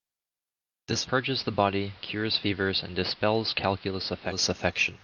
This water purges the body, cures fevers and dispels calculous affections.